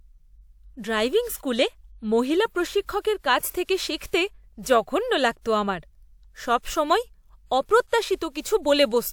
Driving স্কুলে মহিলা প্রশিক্ষকের কাছ থেকে শিখতে জঘন্য লাগত আমার। সবসময়ই অপ্রত্যাশিত কিছু বলে বসত।